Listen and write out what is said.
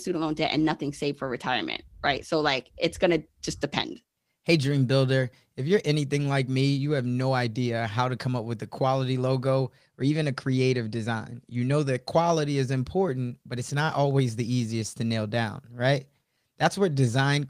student loan debt and nothing saved for retirement, right? So like it's going to just depend. Hey dream builder, if you're anything like me, you have no idea how to come up with a quality logo or even a creative design. You know that quality is important, but it's not always the easiest to nail down, right? That's where design